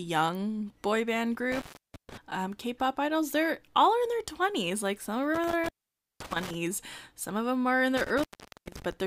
young boy band group um, K-pop idols. They're all are in their 20s. Like some of them 20s. Some of them are in their but they're